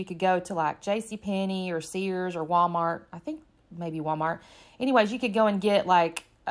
could go to like J.C. Penney or Sears or Walmart. I think maybe Walmart. Anyways, you could go and get like